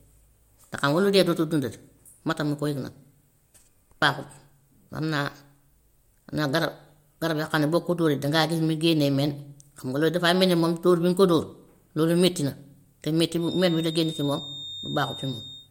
te xam nga lu dee dootut dundati moo tax mu koy yëg nag baaxut. Am naa am na garab, garab yoo xam ne boo ko dóoree dangaa gis muy génne meen, xam nga loolu dafay mel ni moom dóor bi nga ko dóor loolu metti na, te metti meen bi di génn ci moom baaxut ci moom.